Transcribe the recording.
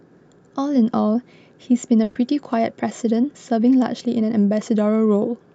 all in all he's been a pretty quiet president serving largely in an ambassadorial role